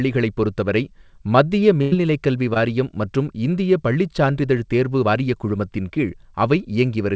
பள்ளிகளைப் பொறுத்தவரை, மத்திய மேல்நிலைக் கல்வி வாரியம் மற்றும் இந்திய பள்ளிச் சான்றிதழ் தேர்வு வாரியக் குழுமத்தின் கீழ் அவை இயங்கிவருகின்றன.